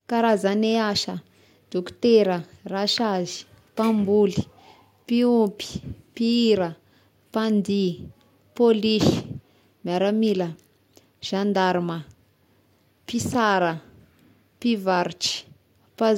Karazagne asa: dokotera, rasazy, mpamboly, mpiompy, mpihira, mpandihy, pôlisy, miaramila, zandarmà, mpisara, mpivarotry,